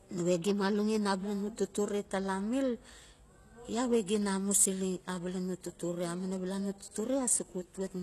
nawe gim onxen abala no totore tala mil ya we gina amusili abala no torore amuina bala no totore asuk watwat